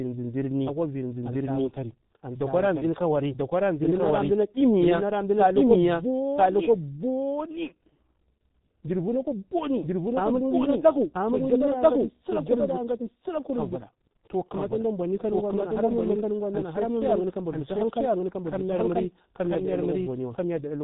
akwa vir zinzirni antu tha wufari dakwa ra zini ka wari mu mda nala mdana dimiya ta lukwa boni jirvuni akwa boni amma mu mdana ɗaku japauda ga siri akwa zii ka vuada, to ƙumata mda ɓau nika ni gwa mdana hara mummuri suyar yinni kayar vusu hankal kamyar muri kabur visu hankal mda ade